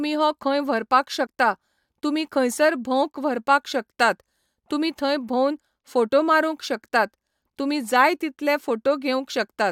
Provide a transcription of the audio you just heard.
तुमी हो खंय व्हरपाक शकता, तुमी खंयसर भोवंक व्हरपाक शकतात तुमी थंय भोंवन फोटो मारूंक शकतात तुमी जाय तितलें फोटो घेवंक शकतात